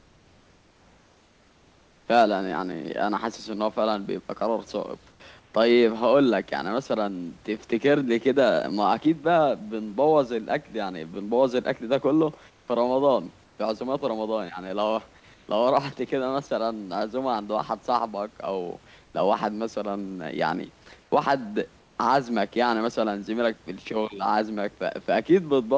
فعلا يعني انا حاسس ان هو فعلا بيبقى قرار صعب طيب هقول لك يعني مثلا تفتكر لي كده ما اكيد بقى بنبوظ الاكل يعني بنبوظ الاكل ده كله في رمضان في عزومات رمضان يعني لو لو رحت كده مثلا عزومة عند واحد صاحبك او لو واحد مثلا يعني واحد عازمك يعني مثلا زميلك في الشغل عازمك ف... فاكيد